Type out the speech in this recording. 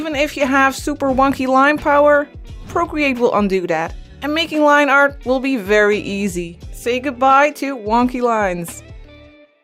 if you have super wonky line power, Procreate will undo that. And making line art will be very easy. Say goodbye to wonky lines.